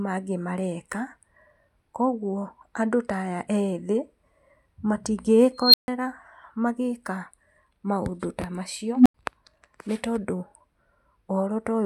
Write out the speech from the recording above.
mangĩ mareka. Koguo, andũ ta aya ethĩ matingĩgĩkorerera magĩka maũndũ ta macio, nĩ tondũ ũhoro ta ũyũ